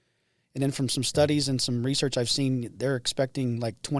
And then, from some studies and some research I've seen, they're expecting like